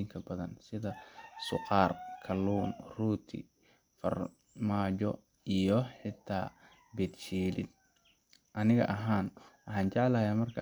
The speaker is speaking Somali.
badan, sidha losar kalun iyo rooti, farmajo iyo hita mid shidan, aniga ahan waxan jeclahay marki